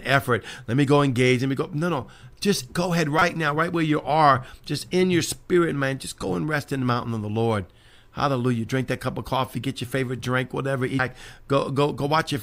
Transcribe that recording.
effort. Let me go engage. Let me go. No, no. Just go ahead right now, right where you are, just in your spirit, man. Just go and rest in the mountain of the Lord. Hallelujah. Drink that cup of coffee, get your favorite drink, whatever, eat snack, go go go watch your